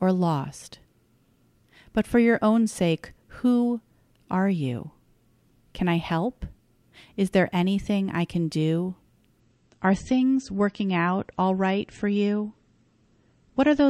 or lost? But for your own sake, who are you? Can I help? Is there anything I can do? Are things working out all right for you? What are those